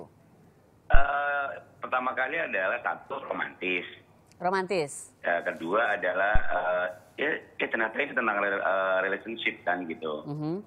Uh, pertama kali adalah satu romantis. Romantis. Ya, kedua adalah uh, ya, ya ternyata ini tentang uh, relationship kan gitu. Uh mm-hmm. -huh.